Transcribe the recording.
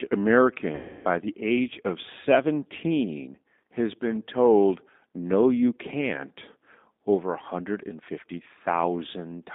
American by the age of 17 has been told, no, you can't over 150,000